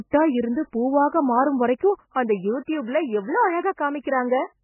மொட்டா இருந்து பூவாக மாறும் வரைக்கும் அந்த யூட்யூப்புல எவ்ளோ அழகா காமிக்கிறாங்க.